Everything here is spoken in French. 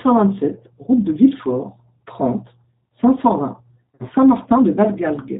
cent vingt-sept route de Villefort, trente, cinq cent vingt Saint-Martin-de-Valgalgues